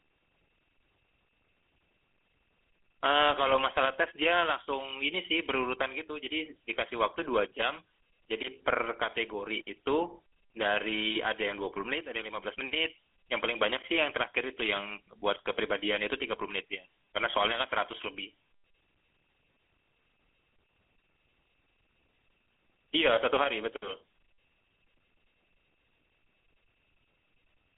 Eh, kalau masalah tes dia langsung ini sih berurutan gitu. Jadi dikasih waktu dua jam. Jadi per kategori itu dari ada yang 20 menit, ada yang 15 menit. Yang paling banyak sih yang terakhir itu yang buat kepribadian itu 30 menit ya. Karena soalnya kan 100 lebih. Iya, satu hari betul.